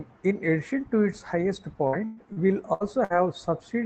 in addition to its highest point, will also have subsidiary